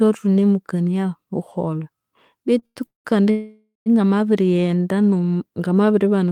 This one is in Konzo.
ithwabya ithunemukania buholho betu kandi ngamabiribanika